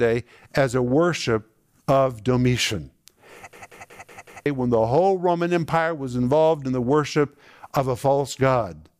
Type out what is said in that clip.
day as a worship of Domitian. when the whole Roman Empire was involved in the worship of a false god,